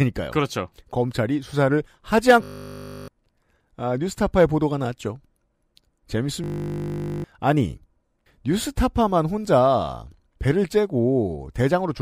테니까요. 그렇죠. 검찰이 수사를 하지 않고 아, 뉴스타파의 보도가 나왔죠. 재밌습니다. 아니 뉴스타파만 혼자 배를 째고 대장으로